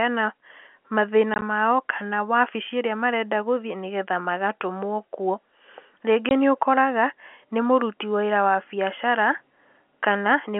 mathĩna mao, kana wabici ĩrĩa marenda gũthiĩ nĩgetha magatũmwo kuo, rĩngĩ nĩũkoraga, nĩ mũruti wĩra wa biacara, kana nĩ